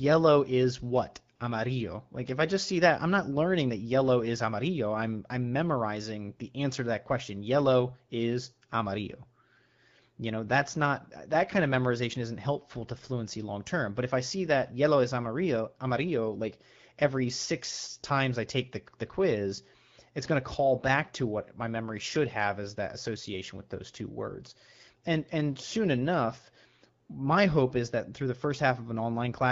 yellow is what amarillo. Like if I just see that, I'm not learning that yellow is amarillo. I'm I'm memorizing the answer to that question. Yellow is amarillo. You know, that's not that kind of memorization isn't helpful to fluency long term. But if I see that yellow is amarillo, amarillo like every 6 times I take the the quiz, it's going to call back to what my memory should have as that association with those two words. And and soon enough, my hope is that through the first half of an online class,